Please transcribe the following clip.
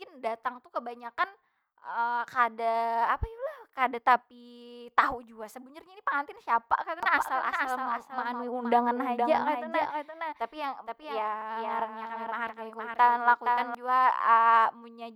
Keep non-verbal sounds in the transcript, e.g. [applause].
gin, datang tu kebanyakan [hesitation] kada, apa yu lah? Kada tapi tahu jua sabujurnya ini pengantin siapa kaytu nah. Asal- asal [hesitation] meanui undangan haja kaytu nah. Tapi ya- ya ngarannya kami mehargai kuitan lah, kuitan jua [hesitation] munnya